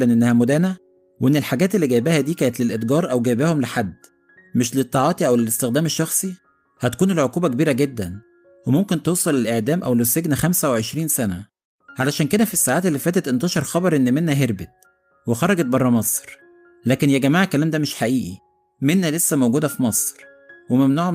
انها مدانه وان الحاجات اللي جايباها دي كانت للاتجار او جايباهم لحد مش للتعاطي او للاستخدام الشخصي هتكون العقوبه كبيره جدا وممكن توصل للإعدام أو للسجن 25 سنة علشان كده في الساعات اللي فاتت انتشر خبر إن منى هربت وخرجت بره مصر لكن يا جماعة الكلام ده مش حقيقي منى لسه موجودة في مصر وممنوعة